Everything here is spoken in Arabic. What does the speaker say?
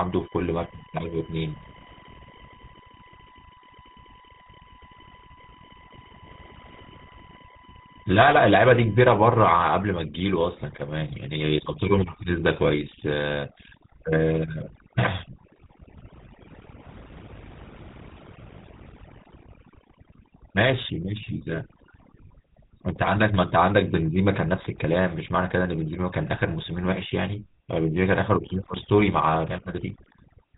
عنده في كل مركز لعيبه اتنين لا لا اللعيبه دي كبيره بره ع- قبل ما تجيله اصلا كمان يعني لو تورو مارتينيز ده كويس آه، آه، ماشي ماشي ده انت عندك ما انت عندك بنزيما كان نفس الكلام مش معنى كده ان بنزيما كان اخر موسمين وحش يعني ولا بنزيما كان اخر موسمين اسطوري مع ريال مدريد